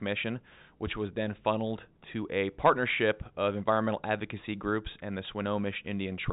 Commission, which was then funneled to a partnership of environmental advocacy groups and the Swinomish Indian